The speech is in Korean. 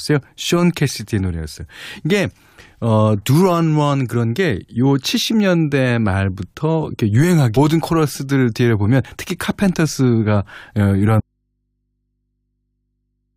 션캐시티 노래였어요. 이게 어, 두런원 그런 게 요 70년대 말부터 이렇게 유행하기 모든 코러스들 뒤에 보면 특히 카펜터스가 어, 이런